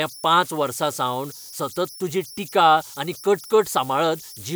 पांच वर्सांसावन सतत तुजी टिकाआनी कटकट सांबाळत जीव